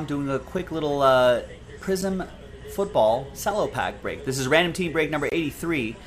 doing a quick little uh, Prizm football cello pack break. This is random team break number 83.